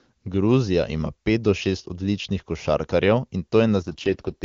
Gruzija ima pet do šest odličnih košarkarjev in to je na začetku